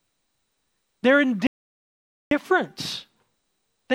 They're indifferent, they